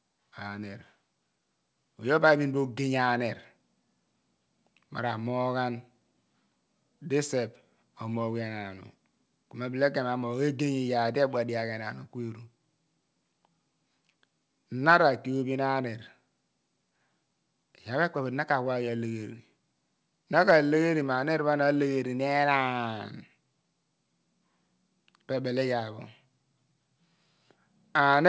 aniir oye pho opo pho aphiin bo ogeeny aniir mo ra moghan diseph omoghwe enaan pho mo bite ken mo amogh egey iyaar di di edua dighaaph enaan ku em na ra ka ophin aniir iyar pho ekpe bo di na ka waghi alegheri na ka legheri mo aniir pho ane alegheri enaan pe bel iyar pho aniir